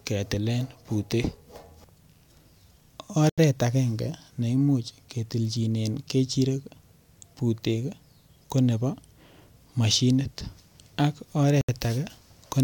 ketilen butek oret angenge neimuch ketilchinen ngechirek butek ko nebo moshinit ak oret age ko